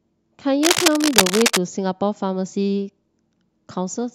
can you tell me the way to Singapore Pharmacy Council